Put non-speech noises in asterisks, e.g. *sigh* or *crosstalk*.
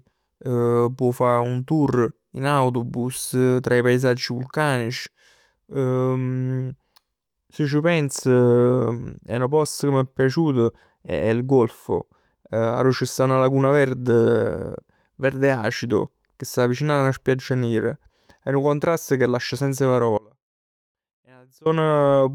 *hesitation* può fa un tour in autobus tra 'e paesaggi vulcanici. *hesitation* Si c' pens nu posto che m' è piaciut è il golfo, arò c' sta 'na laguna verde, verde acido. Che sta vicino 'a 'na spiaggia nera. È nu contrasto che lascia senza parole. zona